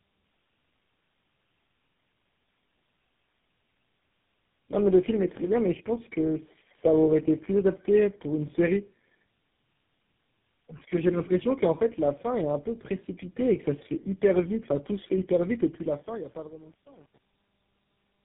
Non, mais le film est très bien, mais je pense que ça aurait été plus adapté pour une série. Parce que j'ai l'impression qu'en fait, la fin est un peu précipitée et que ça se fait hyper vite, enfin, tout se fait hyper vite, et puis la fin, il n'y a pas vraiment de fin, en fait.